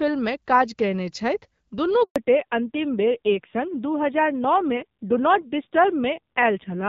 फिल्ममे काज कयने छथि, दुनु गोटे अन्तिम बेर एक सङ्ग दू हजार नौ मे 'डू नॉट डिस्टर्ब' मे आयल छलाह।